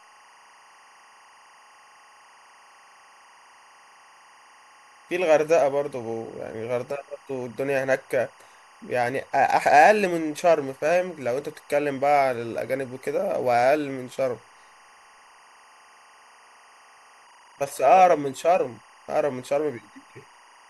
في الغردقه برضو يعني الغردقه برضو الدنيا هناك يعني أ- أح- اقل من شرم فاهم لو انت بتتكلم بقى على الاجانب وكده واقل من شرم بس اقرب من شرم اقرب من شرم بكتير